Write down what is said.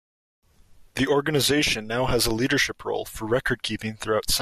The organisation now has a leadership role for recordkeeping throughout